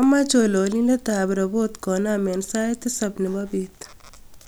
amoje chololindet ab robot konam en sait tisab nebo beet